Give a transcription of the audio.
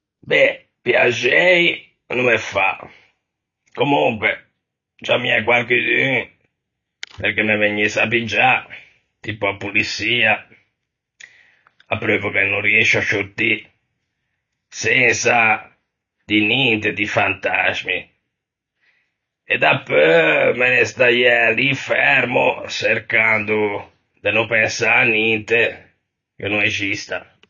Beh, piaxei no me fa, comunque ciammiæ quarchidun perché me vegnisse à piggiâ, tipo a poliçia, apreuvo che no riëscio à sciortî, sensa dî ninte di fantasmi, e dapeu me ne staiæ lì fermo çercando de no pensâ à ninte, che no existan.